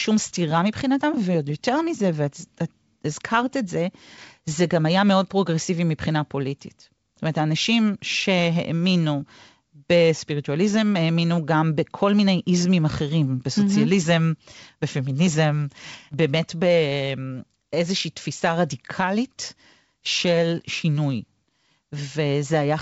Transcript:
שום סתירה מבחינתם, ועוד יותר מזה, ואת הזכרת את זה, זה גם היה מאוד פרוגרסיבי מבחינה פוליטית. זאת אומרת, האנשים שהאמינו בספיריטואליזם, האמינו גם בכל מיני איזמים אחרים, בסוציאליזם, mm-hmm. בפמיניזם, באמת באיזושהי תפיסה רדיקלית של שינוי. וזה היה